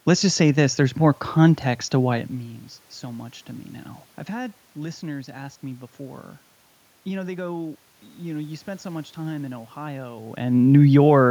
let's just say this there's more context to why it means so much to me now. I've had listeners ask me before, you know, they go, you know you spent so much time in ohio and new york